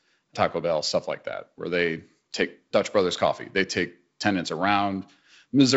Taco Bell, stuff like that, where they take Dutch Brothers coffee. They take tenants around